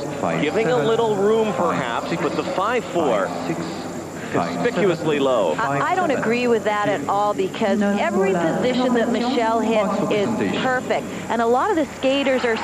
five, giving seven, a little room, perhaps, six, but the five, four, six, conspicuously low. I, I, don't agree with that at all because every position that Michelle hits is perfect. And a lot of the skaters are